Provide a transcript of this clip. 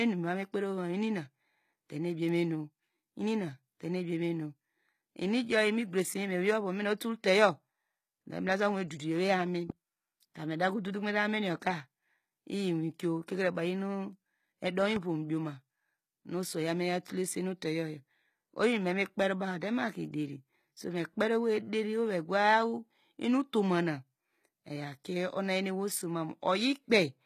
mamu inina tenu ebiyeme nu, inunu migrese teyo, me blese okonu me dodo eye amin kam edakro dodo mete amin yoka iyi winkio kikrebaw iyenu edu ivom dioma nu oso oyame yaw tule senu teyoyo oyi, meme kperbaw do emaderi mikpri ewei ederi oho eya enutumanu eyakie unuyen ewei oso mamu oyi kpei.